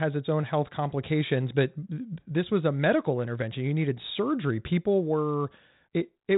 has its own health complications, but this was a medical intervention. You needed surgery. People were it it